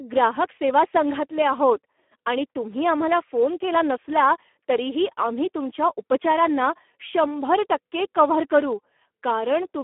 ग्राहक सेवा संघातले आहोत आणि तुम्ही आम्हाला फोन केला नसला तरीही आम्ही तुमच्या उपचारांना शंभर टक्के कव्हर करू, कारण